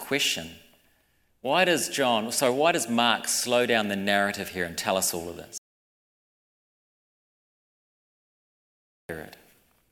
question why does John, so why does Mark slow down the narrative here and tell us all of this? Herod?